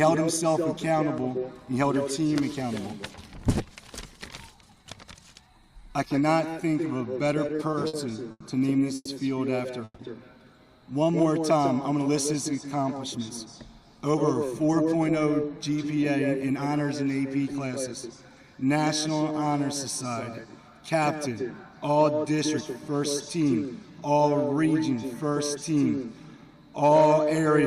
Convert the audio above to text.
held himself accountable and held her team accountable. I cannot think of a better person to name this field after. One more time, I'm going to list his accomplishments. Over 4.0 GPA in honors and AP classes, National Honor Society, captain, all district first team, all region first team, all area